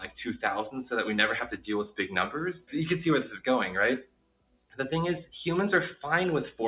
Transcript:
like 2000 so that we never have to deal with big numbers? You can see where this is going, right? the thing is, humans are fine with four